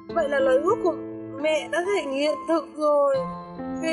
Vậy là lời ước của mẹ đã thành hiện thực rồi Việt